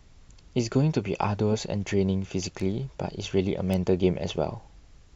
it's going to be arduous and draining physically but it's really a mental game as well